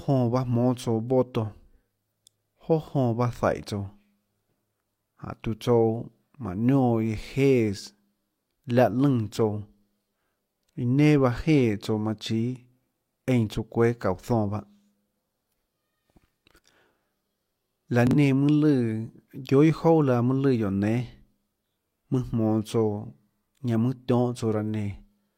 jonã bahâ jmónâ tsouã voto joà jonã baâ zaíhå tsouã jáhå tiuã tsouã mánhå niónã iã jéãs liáhå lùnã tsouã iâ nenà baâ jéã tsouã manã chíâ einã tsouã çuéâ çaúå zonã bahâ liaã nenã mønâ lùã guiohà iâ jouà laã mønâ lùã guióå nénâ jmønâ monå tsouã mønâ tionhâ tsouã raã nenã